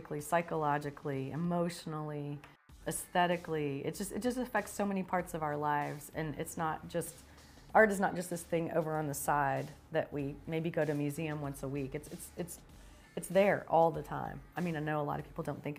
psychologically emotionally aesthetically it just it just affects so many parts of our lives and it's not just art is not just this thing over on the side that we maybe go to a museum once a week it's it's it's it's there all the time i mean i know a lot of people don't think